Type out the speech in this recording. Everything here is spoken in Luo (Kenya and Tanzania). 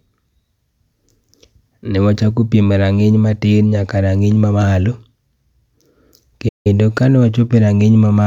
Ne wachako piem e rang'iny ma piny nyaka e ranginy ma malo. Kendo ka ne wachopo e rang'iny ma